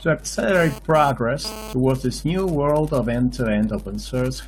To accelerate progress towards this new world of end-to-end open source